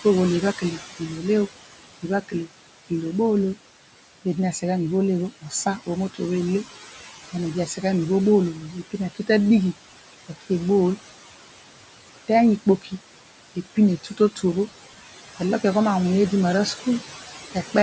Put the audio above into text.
awuny oghi orool, osa omootu bho ale, eseghe miibhe obool epin eki ta adighi eki ebool eteeny ikpoki apin atu totu bho aloghiom awuny na sukul okpeyogh